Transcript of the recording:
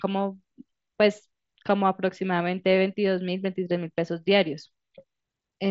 como, pues, como aproximadamente veintidós mil, veintitrés mil pesos diarios.